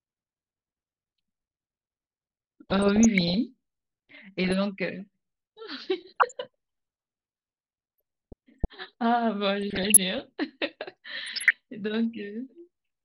Ah oui, oui. Et donc, euh, ah, bon, je vais dire. Et Donc, euh,